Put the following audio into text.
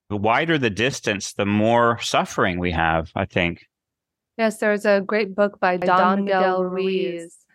the wider the distance, the more suffering we have, I think. Yes, there's a great book by Don Miguel Ruiz